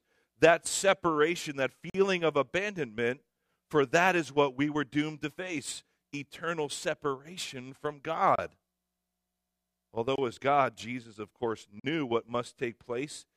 that separation, that feeling of abandonment, for that is what we were doomed to face eternal separation from God. Although, as God, Jesus, of course, knew what must take place